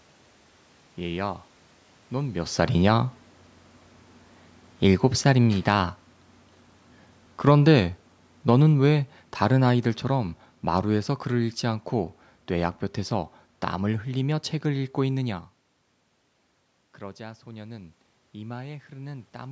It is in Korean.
얘야, 넌 몇 살이냐? 일곱 살입니다. 그런데 너는 왜 다른 아이들처럼 마루에서 글을 읽지 않고 뇌약볕에서 땀을 흘리며 책을 읽고 있느냐? 그러자 소녀는 이마에 흐르는